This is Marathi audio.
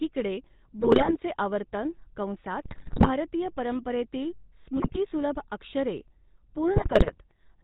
एकीकडे बोलांचे आवर्तन कंसात भारतीय परंपरेतील स्मृतीसुलभ अक्षरे पूर्ण करत